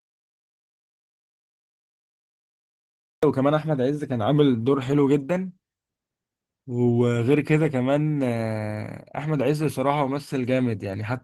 وكمان أحمد عز كان عامل دور حلو جدا وغير كده كمان آه، احمد عز صراحة ممثل جامد يعني حتى